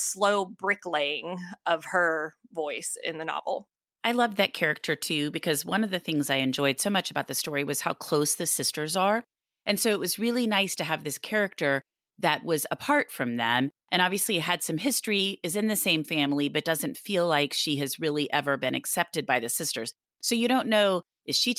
slow bricklaying of her voice in the novel. I loved that character too, because one of the things I enjoyed so much about the story was how close the sisters are. And so it was really nice to have this character that was apart from them and obviously had some history, is in the same family, but doesn't feel like she has really ever been accepted by the sisters. So you don't know is she